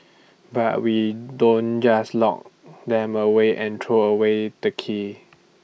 but we don't just lock them away and throw away the key